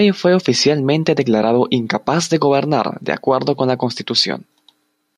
fue oficialmente declarado "incapaz de gobernar" de acuerdo con la Constitución.